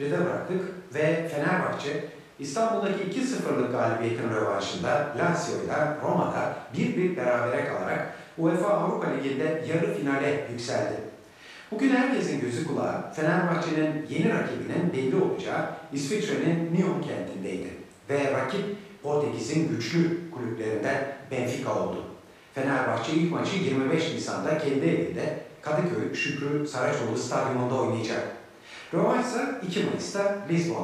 geride bıraktık ve Fenerbahçe İstanbul'daki 2-0'lık galibiyetin rövanşında Lazio ile Roma'da 1-1 berabere kalarak UEFA Avrupa Ligi'nde yarı finale yükseldi. Bugün herkesin gözü kulağı Fenerbahçe'nin yeni rakibinin belli olacağı İsviçre'nin Nyon kentindeydi ve rakip Portekiz'in güçlü kulüplerinden Benfica oldu. Fenerbahçe ilk maçı 25 Nisan'da kendi evinde Kadıköy Şükrü Saraçoğlu Stadyumunda oynayacak. Rövanş ise 2 Mayıs'ta Lizbon'da.